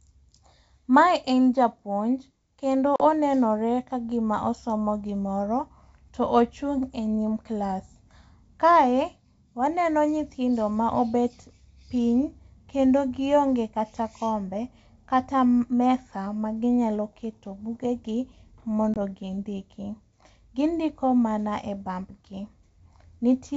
Mae en japuonj kendo onenore kagima osomo gimoro to ochung' e nyim klas. Kae waneno nyithindo ma obet piny kendo gionge kata kar bet kata kombe kata mesa maginyalo kete bugegi mondo gindiki. Gindiko mana e bam gi. Nitiere